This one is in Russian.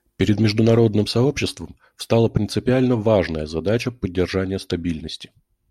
Перед международным сообществом встала принципиально важная задача поддержания стабильности.